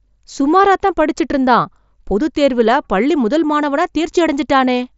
சுமாரா தான் படிச்சுட்டு இருந்தான், பொதுத் தேர்வுல பள்ளி முதல் மாணவனா தேர்ச்சி அடைஞ்சுட்டானே.